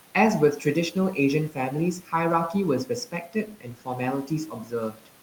as with traditional Asian families hierarchy was respected and formalities observed